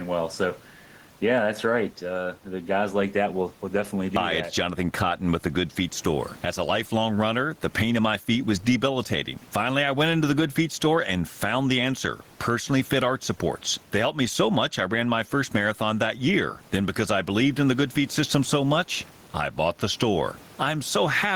well. So, yeah, that's right. Uh, the guys like that will, will definitely do Hi, that. it's Jonathan Cotton with the Good Feet Store. As a lifelong runner, the pain in my feet was debilitating. Finally, I went into the Good Feet Store and found the answer personally fit arch supports. They helped me so much I ran my first marathon that year. Then, because I believed in the Good Feet system so much, I bought the store. I'm so happy